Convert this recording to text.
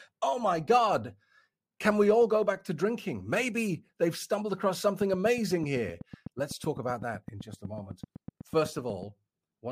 Oh my God. Can we all go back to drinking? Maybe they've stumbled across something amazing here. Let's talk about that in just a moment. First of all, I want